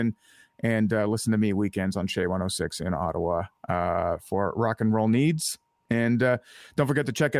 and uh, listen to me weekends on CHEZ 106 in Ottawa uh, for rock and roll needs. And uh, don't forget to check out